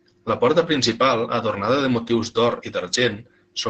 La porta principal, adornada de motius d'or i d'argent,